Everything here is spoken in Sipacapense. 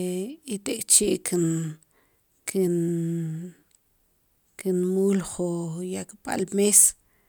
i tek'chi' kin kin kin muul ju yakb'al mees